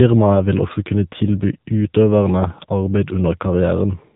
Firmaet vil også kunne tilby utøverne arbeid under karrieren.